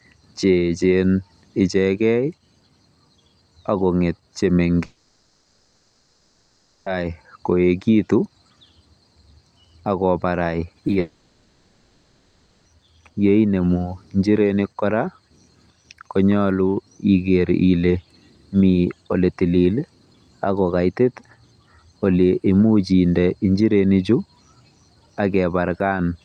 cheechen ichegei akonget chemengech koekitu akobarai Yeinemu njirenik konyolu iker ile mi oletilil akokaitit oleimuch inde injirenichu akebarkan